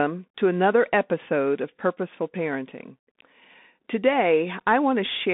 to another episode of Purposeful Parenting. Today, I want to